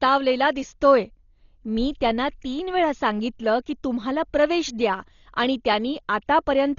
सुस्तावलेला दिसतोय. मी त्यांना तीन वेळा सांगितलं की तुम्हाला प्रवेश द्या आणि त्यांनी आतापर्यंत